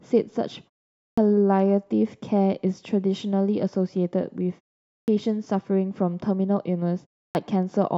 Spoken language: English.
said such palliative care is traditionally associated with patients suffering from terminal illness like cancer or